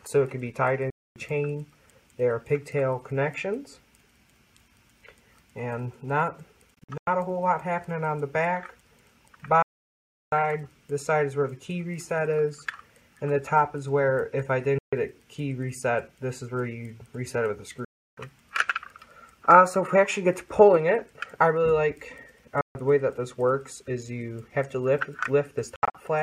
so it can be tied into chain. They are pigtail connections. And not, not a whole lot happening on the back, bottom, side. This side is where the key reset is. And the top is where, if I didn't get a key reset, this is where you reset it with a screwdriver. Uh, so if we actually get to pulling it, I really like uh, the way that this works is you have to lift, lift this top flap